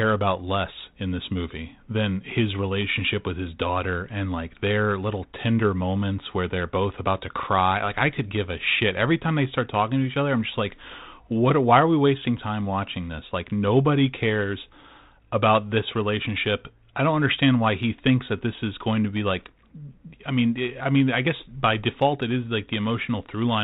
about less in this movie than his relationship with his daughter and like their little tender moments where they're both about to cry. Like I could give a shit every time they start talking to each other. I'm just like, what? Why are we wasting time watching this? Like nobody cares about this relationship I don't understand why he thinks that this is going to be like I mean, I mean, I guess by default it is like the emotional through line